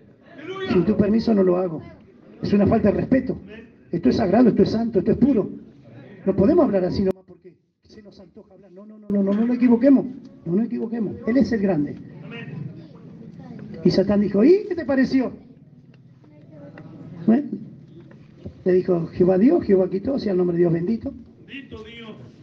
Sin tu permiso no lo hago. Es una falta de respeto. Esto es sagrado, esto es santo, esto es puro. No podemos hablar así nomás porque se nos antoja hablar. No, no, no, no, no, no nos equivoquemos. No nos equivoquemos. Él es el grande. Y Satán dijo, ¿y qué te pareció? le dijo, Jehová Dios, Jehová quitó, sea el nombre de Dios bendito. Bendito Dios.